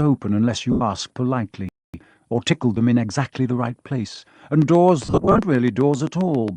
open unless you asked politely, or tickled them in exactly the right place, and doors that weren't really doors at all,